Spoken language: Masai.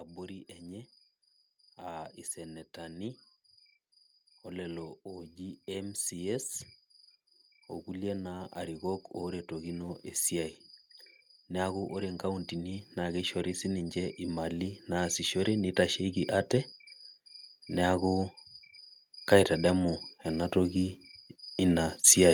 abori enye aa isenetani olelo ooji mcas okulie naa arikok oretokino esiae neeku o kauntini naa kishori sininche imali naasishore neitasheiki ate neeku kaitadamu ena toki Ina siae.